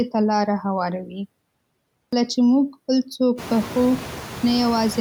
ته لاره هواروي. کله چې موږ بل څوک بښو، نه یوازې